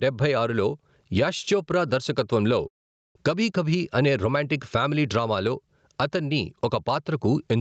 డబ్బై ఆరులో యాష్ చోప్రా దర్శకత్వంలో 'కభీ కభీ' అనే రొమాంటిక్ ఫ్యామిలీ డ్రామా లో అతన్నిఒక పాత్రకు